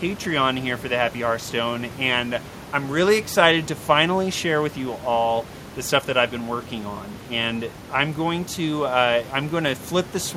Patreon here for the Happy Hearthstone. And I'm really excited to finally share with you all the stuff that I've been working on. And I'm going to uh, I'm going to flip the